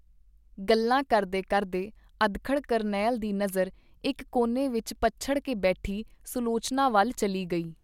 ਗੱਲਾਂ ਕਰਦੇ ਕਰਦੇ ਅਧਖੜ ਕਰਨੈਲ ਦੀ ਨਜ਼ਰ ਇਕ ਕੋਨੇ ਵਿਚ ਪਛੜ ਕੇ ਬੈਠੀ ਸੁਲਵੋਚਨਾ ਵਲ ਚੱਲੀ ਗਈ.